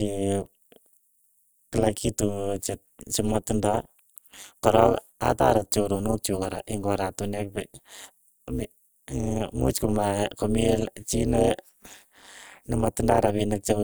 kei kila kitu che- chematindoi, kora atoret chorook chuk kora eng' oratinwek pe mi iin muuch komaa komii chii ne nematindoi rapinik